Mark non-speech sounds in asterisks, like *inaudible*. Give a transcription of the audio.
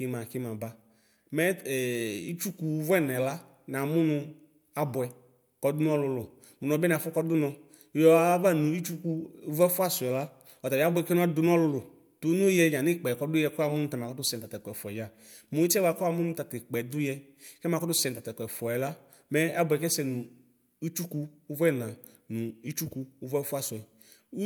kimaxa kimaba mɛ *hesitation* itsʋkʋ ʋvʋɛnɛ la namʋnʋ abʋɛ kɔdʋnʋ ɔlʋlʋ mʋnɔbi nafʋ kɔdʋnɔ yɔxayava nʋ itsʋkʋ ʋvʋɛfʋssʋɛ la ɔtabi abʋɛke nɔdʋnʋ ɔlʋlʋ tʋnʋ yɛ yanikpɛ kɔdʋyɛkrao kamʋnʋ tamakʋtʋ sɛnʋ tatɛkʋ ɛfʋɛdza mʋ itiɛ bʋakʋ amʋnʋ tatikpɛ dʋyɛ kɛmakʋtʋ sɛnʋ tatɛkʋ ɛfʋɛla mɛ abʋɛ kɛsɛnʋ itsʋkʋ ʋvʋɛna nʋ itsʋkʋ ʋvʋɛfʋasʋɛ